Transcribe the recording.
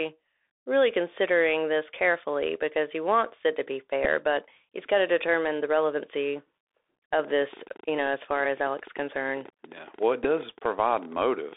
really considering this carefully because he wants it to be fair, but he's got to determine the relevancy of this, you know, as far as Alex concerned. Yeah. Well, it does provide motive,